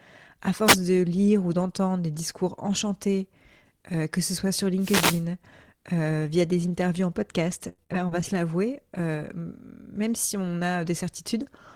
à force de lire ou d'entendre des discours enchantés euh, que ce soit sur LinkedIn, euh, via des interviews en podcast, on va se l'avouer, euh, même si on a des certitudes,